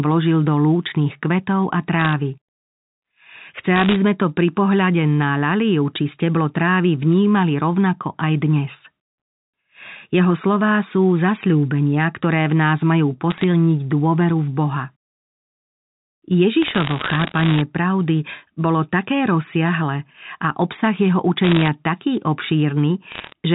vložil do lúčných kvetov a trávy. Chce, aby sme to pri pohľade na laliu či steblo trávy vnímali rovnako aj dnes. Jeho slová sú zasľúbenia, ktoré v nás majú posilniť dôveru v Boha. Ježišovo chápanie pravdy bolo také rozsiahle a obsah jeho učenia taký obšírny, že